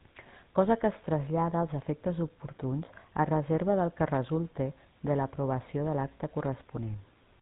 Cosa que es trasllada als efectes oportuns, a reserva del que resulte de l'aprovació de l'acta corresponent.